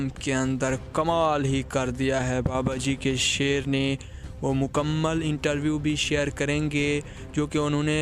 के अंदर कमाल ही कर दिया है बाबा जी के शेर ने वो मुकम्मल इंटरव्यू भी शेयर करेंगे जो कि उन्होंने